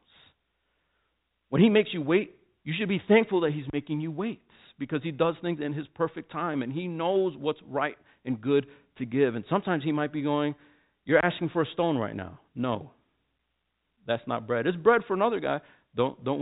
When He makes you wait, you should be thankful that He's making you wait because He does things in His perfect time and He knows what's right and good to give. And sometimes He might be going, You're asking for a stone right now. No, that's not bread. It's bread for another guy. Don't, don't